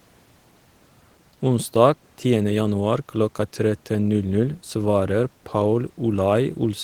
Onsdag 10. januar klokka 13.00 svarer Paul Olai Olssen